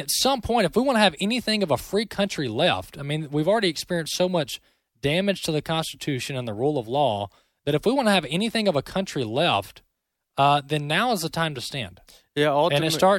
at some point, if we want to have anything of a free country left, I mean, we've already experienced so much damage to the Constitution and the rule of law that if we want to have anything of a country left, uh, then now is the time to stand. Yeah, and it start